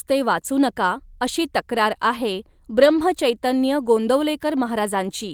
नुसते वाचू नका अशी तक्रार आहे ब्रम्हचैतन्य गोंदवलेकर महाराजांची